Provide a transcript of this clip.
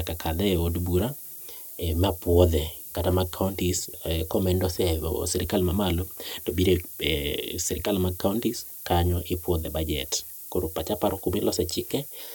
nyaka kal e od bura ma puodhe kata mag counties komenda osea e sirikal mamalo, to biro e sirikal mag counties kanyo ipuodhe budget, koro pacha paro kumi lose chike